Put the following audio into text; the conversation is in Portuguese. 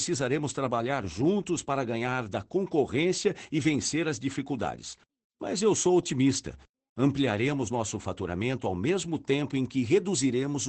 precisaremos trabalhar juntos para ganhar da concorrência e vencer as dificuldades. Mas eu sou otimista. Ampliaremos nosso faturamento ao mesmo tempo em que reduziremos